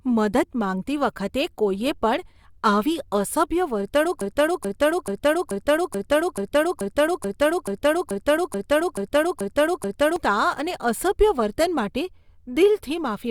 મદદ માંગતી વખતે કોઈએ પણ આવી અસભ્ય વર્તણૂક અણગમતા અને અસભ્ય વર્તન માટે દિલથી માફી